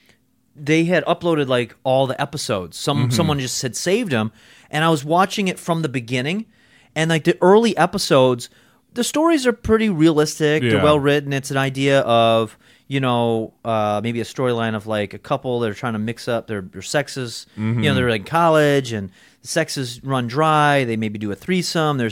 they had uploaded like all the episodes. Some mm-hmm. someone just had saved them, and I was watching it from the beginning, and like the early episodes, the stories are pretty realistic. Yeah. They're well written. It's an idea of you know uh, maybe a storyline of like a couple that are trying to mix up their, their sexes. Mm-hmm. You know mm-hmm. they're in college and the sexes run dry. They maybe do a threesome. There's